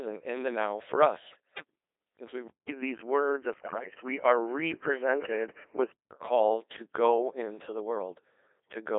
in the now for us. As we read these words of Christ, we are represented with our call to go into the world, to